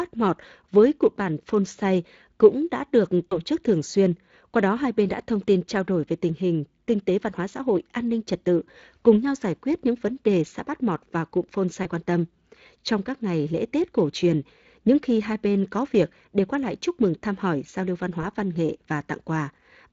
Bát Mọt với cụ bản Phôn Say cũng đã được chức thường xuyên – qua đó hai bên đã thông tin trao đổi về tình hình kinh tế văn hóa xã hội, an ninh trật tự, cùng nhau giải quyết những vấn đề xã Bát Mọt và cụm phôn sai quan tâm. Trong các ngày lễ Tết cổ truyền, những khi hai bên có việc đều qua lại chúc mừng thăm hỏi, giao lưu văn hóa văn nghệ và tặng quà.